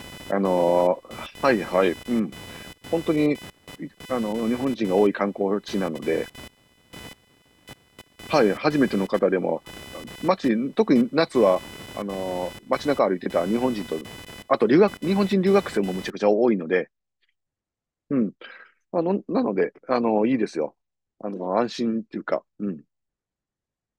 あのーはいはい、うん。本当に、いあの、日本人が多い観光地なので、はい、初めての方でも、あ街、特に夏は、あのー街中歩いてた日本人と、あと留学、日本人留学生もむちゃくちゃ多いので、うん。まあの、なので、あのいいですよ。あの、安心っていうか、うん。